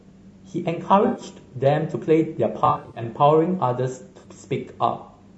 he encouraged them to play their part in empowering others to speak up